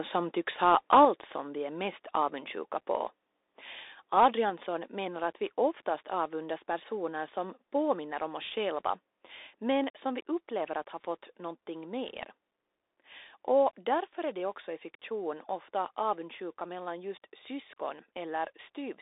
som tycks ha allt som vi är mest avundsjuka på. Adriansson menar att vi oftast avundas personer som påminner om oss själva men som vi upplever att ha fått någonting mer. Och därför är det också i fiktion ofta avundsjuka mellan just syskon eller